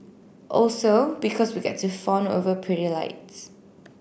also because we get to fawn over pretty lights